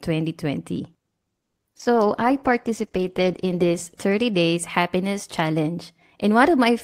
2020. So, I participated in this 30 days happiness challenge. And one of my